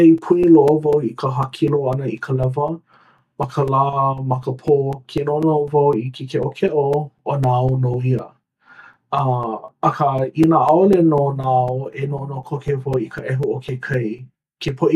puni loa wau i ka hākilo ʻana i ka lewa ma ka lā a ma ka pō ke noʻonoʻo wau i ke keʻokeʻo ʻo nā ao nō ia uh akā inā ʻaʻole nō nā ao e noʻonoʻo koke wau i ka ʻehu o ke kai ke